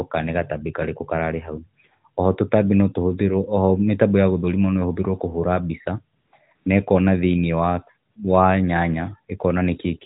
kana nĩ gatambi karĩkũ kararĩ hau. Oho, tũtambi no tũhũthĩrwo oho mĩtambo ya gũthũrima no ĩhotherwo kũhũra mbica na ĩkona thĩinĩ wa wa nyanya ĩkona nĩ kĩĩ